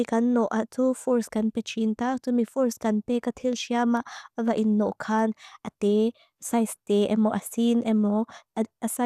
kan not a tu force kan pek txinta. Txumi force kan pek a til txia ma, ala in not kan, a de, sais de, emu asin, emu a sais